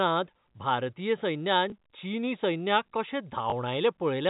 भारतीय सैन्यान चिनी सैन्याक कशें धांवडायलें पळयलें